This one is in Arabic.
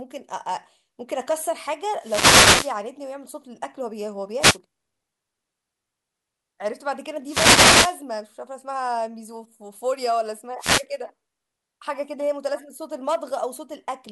ممكن أ... أ... ممكن اكسر حاجه لو حد فضل يعاندني ويعمل صوت للاكل وهو بي... هو بياكل عرفت بعد كده دي برضو متلازمه مش عارفه اسمها ميزوفوريا ولا اسمها حاجه كده حاجه كده هي متلازمه صوت المضغ او صوت الاكل